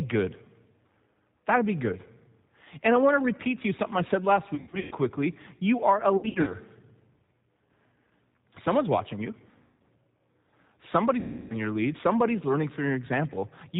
good. That'd be good." And I want to repeat to you something I said last week, real quickly. You are a leader. Someone's watching you, somebody's your lead, somebody's learning from your example.